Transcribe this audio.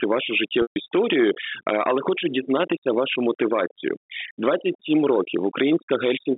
вашу життєву історію, е, але хочу дізнатися вашу мотивацію. 27 років українська гельсінська